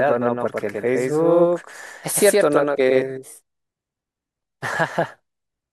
bueno, porque el Facebook, es cierto, ¿no? Que es-